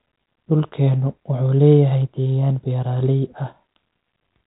Dhulkeenu wuxuu leeyahay deegaan beeralay ah.